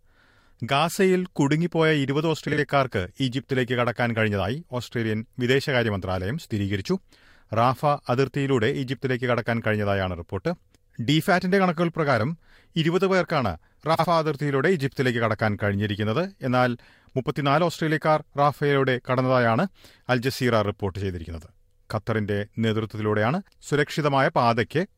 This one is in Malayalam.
ഗാസയിൽ കുടുങ്ങിപ്പോയ ഇരുപത് ഓസ്ട്രേലിയക്കാർക്ക് ഈജിപ്തിലേക്ക് കടക്കാൻ കഴിഞ്ഞതായി ഓസ്ട്രേലിയൻ വിദേശകാര്യ മന്ത്രാലയം സ്ഥിരീകരിച്ചു റാഫ അതിർത്തിയിലൂടെ ഈജിപ്തിലേക്ക് കടക്കാൻ കഴിഞ്ഞതായാണ് റിപ്പോർട്ട് ഡിഫാറ്റിന്റെ കണക്കുകൾ പ്രകാരം ഇരുപത് പേർക്കാണ് റാഫ അതിർത്തിയിലൂടെ ഈജിപ്തിലേക്ക് കടക്കാൻ കഴിഞ്ഞിരിക്കുന്നത് എന്നാൽ മുപ്പത്തിനാല് ഓസ്ട്രേലിയക്കാർ റാഫയിലൂടെ കടന്നതായാണ് അൽ ജസീറ റിപ്പോർട്ട് ചെയ്തിരിക്കുന്നത് ഖത്തറിന്റെ നേതൃത്വത്തിലൂടെയാണ് സുരക്ഷിതമായ പാതയ്ക്ക്